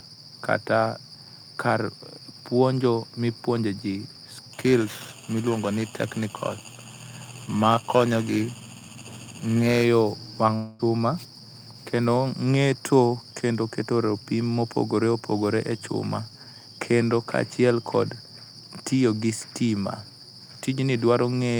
kata kar puonjo mipuonjeji skills miluongo ni technical makonyogi ng'eyo wang'o chuma kendo ng'eto kendo keto ropim mopogore opogore e chuma. Kendo kaachiel kod tiyo gi sitima. Tijni dwaro ng'eyo